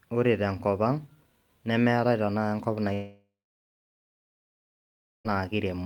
ore tenkop ang' nemeetai tenakata enkop naijo naake iremo.